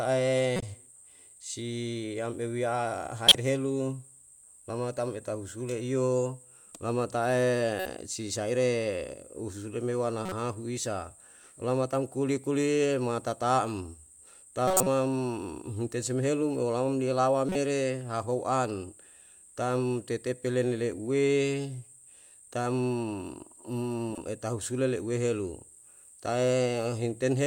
Mama'e si yam euyaha heirehelu wama tam etausule iyo, lamata'e is saire isusule wana hahu isa. Lama tam kuli kuliye mata taam, ta'lama. um huntese me helu mo lama niyem lawa mere ha ou an, tam tetepe lene leuwe tam um etahusule leuwe helu, tae himten